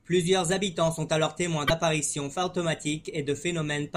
Plusieurs habitants sont alors témoins d'apparitions fantomatiques et de phénomènes